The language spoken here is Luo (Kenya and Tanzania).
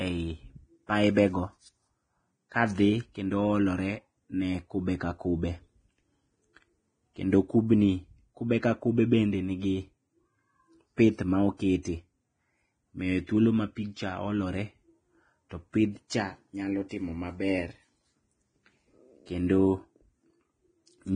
ei paibe go kadhi kendo olore ne kube ka kube, kendo kubni kube ka kube bende nigi pith maokete miye thuolo ma pigcha olore to pithcha nyalo timo maber kendo